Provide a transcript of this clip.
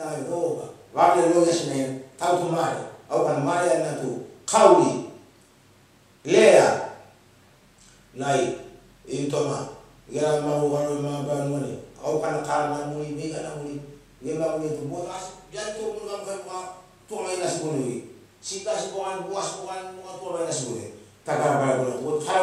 gaveini oba vavine logea senagina tau tu mare gaukana mare aninatu kauri lea nai initoma gera maguri garori mabarari nuganai gaukana kara namori veiga namori gema gureto mo tu asi bevitomuni vamoka moga tugamagina asi bon vei siga asi bogani bua asi bogani moga tugamagina asi bono vei dagara baregonatu goi kara